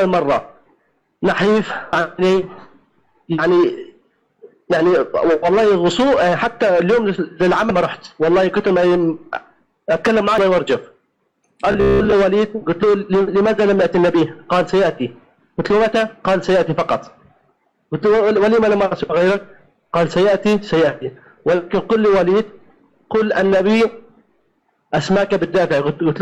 مرة نحيف العينين يعني يعني والله غصو يعني حتى اليوم للعمل ما رحت والله كنت ما اتكلم معك والله وارجف قال لي قل لوليد قلت له لماذا لم ياتي النبي؟ قال سياتي قلت له متى؟ قال سيأتي فقط قلت له ولما لم ارسل غيرك؟ قال سيأتي سيأتي ولكن قل لوليد قل النبي أسماك بالدافع قلت